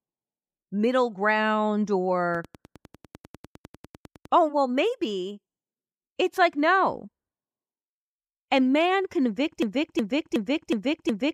middle ground or oh, well, maybe, it's like, no. A man convicted